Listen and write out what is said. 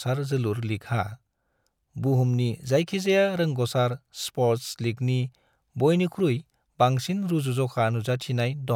जोलुर लीगहा, बुहुमनि जायखिजाया रोंग'सार स्पर्ट्स लीगनि बयनिख्रुइ बांसिन रुजुजखा नुजाथिनाय